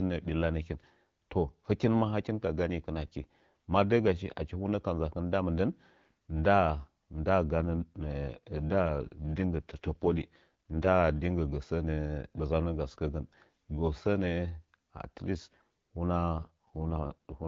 kin nə'ə billa toh nəkin hɨkin maa hɨkin ka ganikɨn aki madə'əgachi achi hunə ka ndzakɨn nda mɨndən ndaa ndaa ganən nda dɨnggə tətə poli daa dɨnggə gə sə nə'ə bɨzanən ga sɨkəgən gəu sənə'ə atlist hundə hunə-hunəə